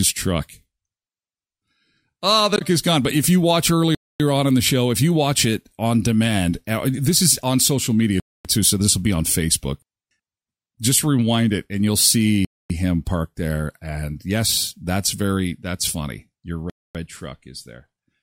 his truck. Ah, oh, the truck is gone. But if you watch earlier on in the show, if you watch it on demand, uh, this is on social media too, so this will be on Facebook. Just rewind it and you'll see him parked there. And yes, that's very, that's funny. Your red truck is there.